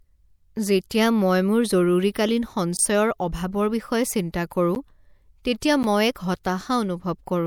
যেতিয়া মই মোৰ জৰুৰীকালীন সঞ্চয়ৰ অভাৱৰ বিষয়ে চিন্তা কৰোঁ তেতিয়া মই এক হতাশা অনুভৱ কৰোঁ।